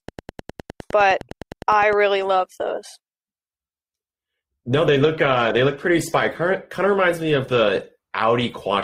but I really love those. No, they look uh they look pretty spy. Kind of reminds me of the Audi Quattro